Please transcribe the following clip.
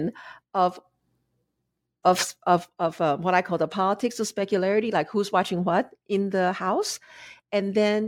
of of of of uh, what I call the politics of specularity, like who's watching what in the house, and then